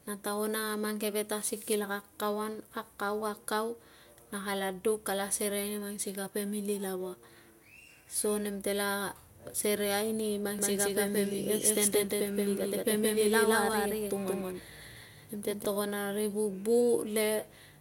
na tan ang a mang keve tasig kila kakauan, kakau, kakau na kala duk kala asareai ni angposikai na famili lava so nemtela asereai ni ang posikai na famili, extended, kate famili lava arigek tuman. nemte tokon ari bubu le